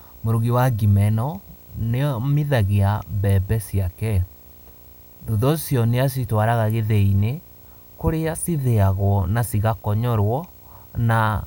mũrugi wa ngima ĩno, nĩ omithagia mbembe ciake, thutha ũcio nĩ acitwaraga gĩthĩ-inĩ, kũrĩa cithĩyagwo na cigakonyorwo na